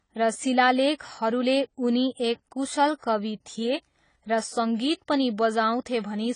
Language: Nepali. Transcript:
र शिलालेखहरूले उनी एक कुशल कवि थिए र सङ्गीत पनि बजाउँथे भनी